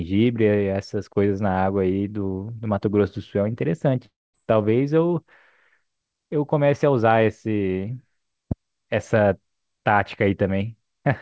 gengibre, eh, essas coisas na água aí do, do Mato Grosso do Sul é interessante, Talvez eu, eu comece a usar esse, essa tática aí também.